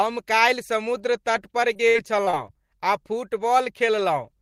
हम काल्हि समुद्र तट पर गेल छलहुँ आ फुटबॉल खेललहुँ।